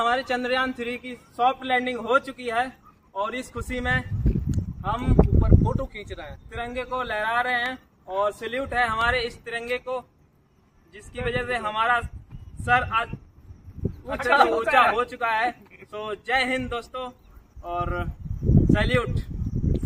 हमारे चंद्रयान थ्री की soft landing हो चुकी है और इस खुशी में हम ऊपर फोटो खींच रहे हैं तिरंगे को लहरा रहे हैं और सल्यूट है हमारे इस तिरंगे को जिसकी वजह से हमारा सर आज ऊंचा अच्छा ऊंचा हो चुका है तो जय हिंद दोस्तों और सैल्यूट